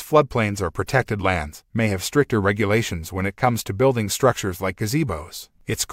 floodplains or protected lands, may have stricter regulations when it comes to building structures like gazebos. It's